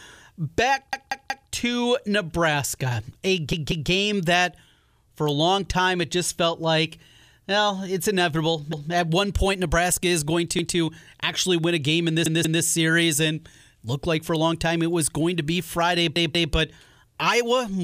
back to Nebraska, a game that for a long time it just felt like. Well, it's inevitable. At one point, Nebraska is going to actually win a game in this series, and looked like for a long time it was going to be Friday. But Iowa,